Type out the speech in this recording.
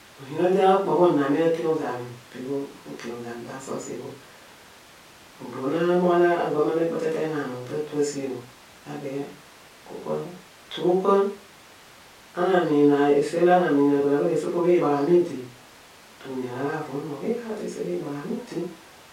oyiin odi okpo bho oniin ami akiom zami ta sosi bho obo bho naghogho, nagba monu ekpete tenaam bho oru asi bho, pa deghe akol kua tugh kua esi olo amiin aghol kua esi opo bho ibaghami odi tugmunnoen avo onura ughi gha tesi olo ibaghami zami to tu